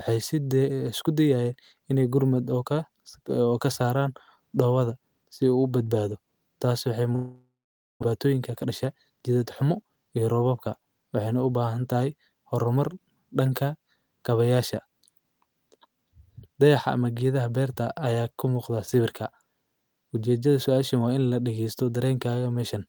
waxay siddee isku dayaa inee gurmad oo ka ka saraan dhowada si uu u badbaado. Taasi waxay dhibaatooyinka ka dhasha Jidad Xamu iyo Robowka waxeyna u baahan taay horumar dhan ka kabayaasha. Dayaxa magiidaha beerta ayaa ku muuqda sabirka. Ku jijiyey su'aashimo in la dhigiiso dareenkaaga meeshan.